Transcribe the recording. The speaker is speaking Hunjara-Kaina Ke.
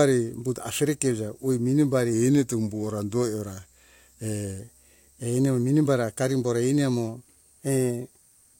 umbuto asore keuja oi minimbari inito umbuora doi ora err ani au minimbara akari bore ani amo err